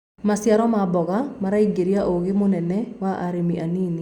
maciaro ma mboga maraingiria ugii mũnene wa arĩmi anĩnĩ